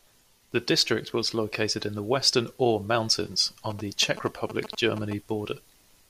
The district was located in the western Ore Mountains on the Czech Republic-Germany border.